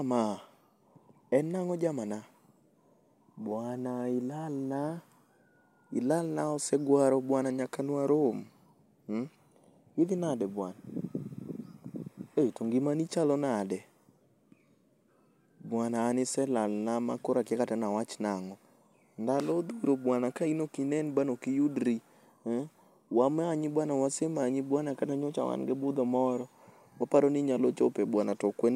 Jama, en nang'o jama na, Buana ilalna. Ilalna oseguaro buana nyaka nwarom. Mmh. Idhi nade buana. Eih to ngimani chalo nade? Buana an iselal na makoro akya kata nia wach nang'o. Ndalo odhuro buana ka in ok inen bana ok iyudri. Wamanyi buana, wasemanyi buana. Kata nyocha ne wan gi budho moro, waparo ni inyalo chope buana, to ok